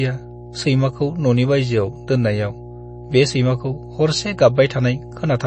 सैमाखौ न'नि बायजोआव दोन्नायाव बे सैमाखौ हरसे गाब्बाय थानाय खोनाथारदों